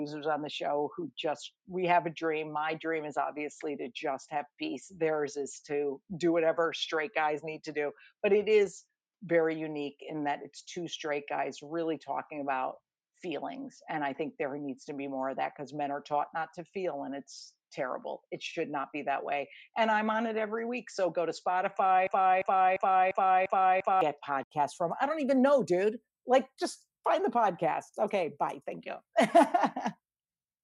losers on the show who just we have a dream. My dream is obviously to just have peace. Theirs is to do whatever straight guys need to do. But it is very unique in that it's two straight guys really talking about feelings, and I think there needs to be more of that because men are taught not to feel, and it's terrible. It should not be that way. And I'm on it every week. So go to Spotify get podcasts from. I don't even know, dude. Like, just find the podcast. Okay, bye. Thank you.